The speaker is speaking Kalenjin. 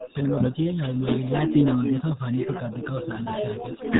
Teknolojia ya umwagiliaji inaongeza ufanisi katika uzalishaji.